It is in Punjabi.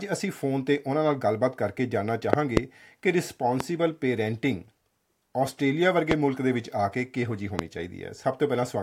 ਅਸੀਂ ਫੋਨ ਤੇ ਉਹਨਾਂ ਨਾਲ ਗੱਲਬਾਤ ਕਰਕੇ ਜਾਨਣਾ ਚਾਹਾਂਗੇ ਕਿ ਰਿਸਪੌਂਸਿਬਲ ਪੇਰੈਂਟਿੰਗ ਆਸਟ੍ਰੇਲੀਆ ਵਰਗੇ ਮੁਲਕ ਦੇ ਵਿੱਚ ਆ ਕੇ ਕਿਹੋ ਜੀ ਹੋਣੀ ਚਾਹੀਦੀ ਹੈ ਸਭ ਤੋਂ ਪਹਿਲਾਂ ਸਵਾਗਤ